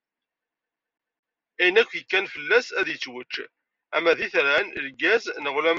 Ayen akk yekkan fell-as ad yettwačč, ama d itran, lgaz neɣ ulamma